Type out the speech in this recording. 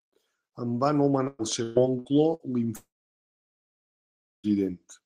En va nomenar el seu oncle l'infant president.